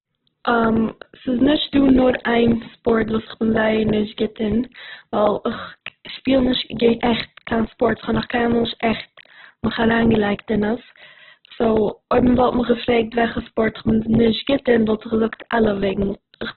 ס'איז נישט דא נאר איין ספארט וואס איך בין נישט גוט אין, ווייל כ'ק- שפיל נישט קיי- עכט ספארטס, כ'האב נאך קיינמאל נישט עכט מיך אריינגעלייגט אין עס, סו, אויב מ'וואלט מיך געפרעגט אין וועלכע ספארט איך בין נישט גוט אין וואלט איך געזאגט "אלע" וועגן איך